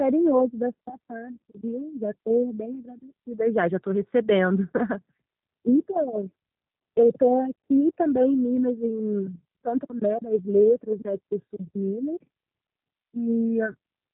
carinhoso da sua parte, viu? Já estou bem agradecida já, já estou recebendo. Então, eu estou aqui também em Minas, em Santo Tomé das Letras, né, que eu sou de Minas. E